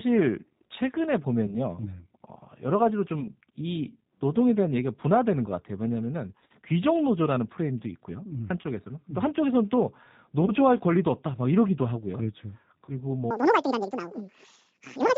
사실 최근에 보면요. 네. 어, 여러 가지로 좀 이 노동에 대한 얘기가 분화되는 것 같아요. 왜냐면은 귀족 노조라는 프레임도 있고요. 음. 한쪽에서는 또 음. 한쪽에서는 또 노조할 권리도 없다. 막 이러기도 하고요. 그렇죠. 그리고 뭐 노노 갈등이라는 얘기도 나오고. 음. 여러 가지로